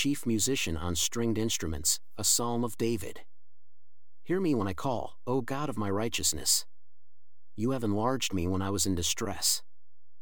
chief musician on stringed instruments, a psalm of David. Hear me when I call, O God of my righteousness. You have enlarged me when I was in distress.